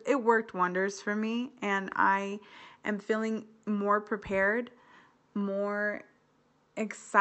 it worked wonders for me and I am feeling more prepared, more